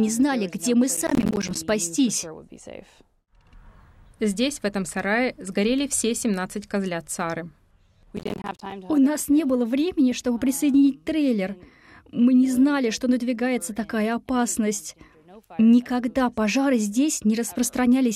не знали, где мы сами можем спастись. Здесь, в этом сарае, сгорели все 17 козлят Сары. У нас не было времени, чтобы присоединить трейлер. Мы не знали, что надвигается такая опасность. Никогда пожары здесь не распространялись